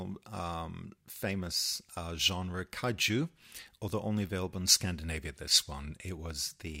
um, famous uh, genre kaiju, although only available in Scandinavia. This one it was the